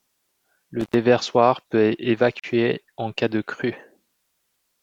Le déversoir peut évacuer en cas de crue.